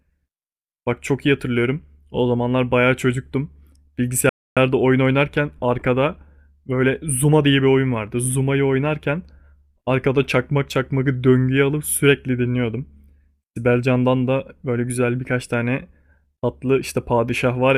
Bak çok iyi hatırlıyorum. O zamanlar bayağı çocuktum. Bilgisayarda oyun oynarken arkada böyle Zuma diye bir oyun vardı. Zuma'yı oynarken arkada çakmak çakmakı döngüye alıp sürekli dinliyordum. Sibel Can'dan da böyle güzel birkaç tane tatlı işte padişah var